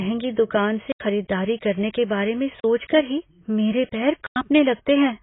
महंगी दुकान से खरीदारी करने के बारे में सोच कर ही मेरे पैर कांपने लगते हैं।